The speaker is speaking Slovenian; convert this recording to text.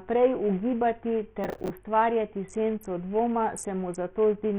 Vnaprej ugibati ter ustvarjati senco dvoma se mu zato zdi